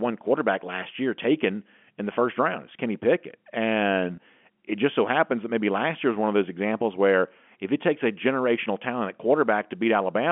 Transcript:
one quarterback last year taken in the first round. It's Kenny Pickett. And it just so happens that maybe last year was one of those examples where if it takes a generational talent at quarterback to beat Alabama,